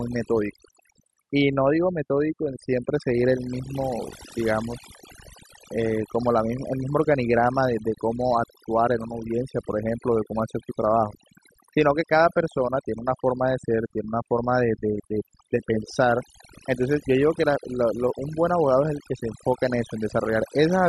metódico. Y no digo metódico en siempre seguir el mismo, digamos, eh, como la misma, el mismo organigrama de, de cómo actuar en una audiencia, por ejemplo, de cómo hacer su trabajo, sino que cada persona tiene una forma de ser, tiene una forma de, de- de- de pensar. Entonces, yo digo que la- la- lo- un buen abogado es el que se enfoca en eso, en desarrollar esas